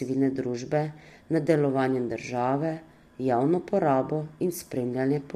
civilne družbe nad delovanjem države, javno porabo in spremljanjem